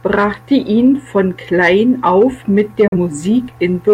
brachte ihn von klein auf mit der Musik in